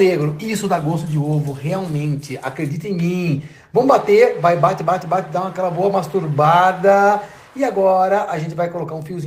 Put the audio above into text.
negro. Isso dá gosto de ovo, realmente. Acredita em mim. Vamos bater, vai, bate, bate, bate, dá uma, aquela boa masturbada. E agora a gente vai colocar um fiozinho